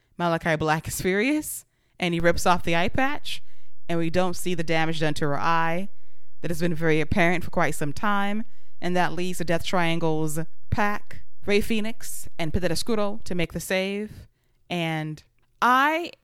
Malachi Black is furious and he rips off the eye patch, and we don't see the damage done to her eye that has been very apparent for quite some time. And that leads to Death Triangle's PAC, Rey Fenix, and Penta Oscuro to make the save. And I